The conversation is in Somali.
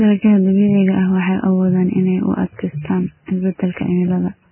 Dalagyada dabiiciga ah waxay awoodaan inay u adkeystaan ??isbeddelka cimilada.